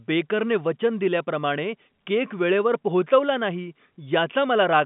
बेकरने वचन दिल्याप्रमाणे केक वेळेवर पोहोचवला नाही याचा मला राग